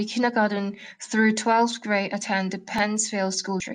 pre-kindergarten through twelfth grade attend the Pennsville School District.